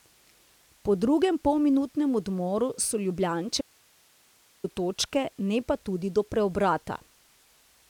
Po drugem polminutnem odmoru so Ljubljančanke do točke, ne pa tudi do preobrata.